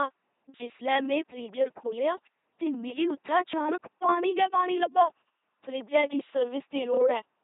हा जिसलै में फ्रीजर खोह्लेआ ते मिगी उत्थै चानक पानी गै पानी लब्भा। फ्रिज्जै गी सर्विस दी लोड़ ऐ।